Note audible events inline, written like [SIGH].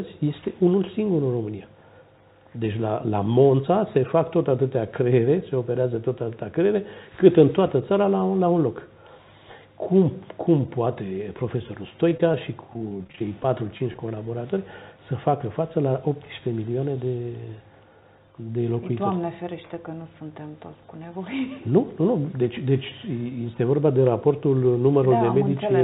este unul singur în România. Deci la, la Monța se fac tot atâtea creiere, se operează tot atâtea creiere, cât în toată țara la, la un loc cum, cum poate profesorul Stoica și cu cei 4-5 colaboratori să facă față la 18 milioane de, de locuitori. Doamne ferește că nu suntem toți cu nevoie. [LAUGHS] Nu, nu, nu. Deci, deci este vorba de raportul numărul da, de medici. Am